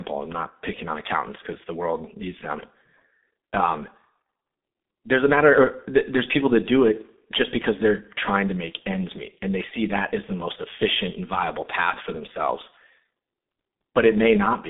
I'm not picking on accountants because the world needs them. Um, there's a matter of, there's people that do it just because they're trying to make ends meet and they see that as the most efficient and viable path for themselves. But it may not